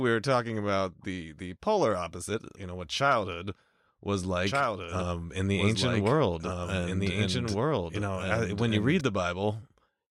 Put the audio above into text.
we are talking about the, the polar opposite, you know, what childhood was like um, in the ancient world. And, and you know, when you read the Bible,